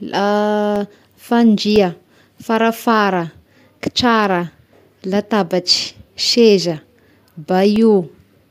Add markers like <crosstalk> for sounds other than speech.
<hesitation> fandria, farafara, kitrara, latabatry, seza, bahut,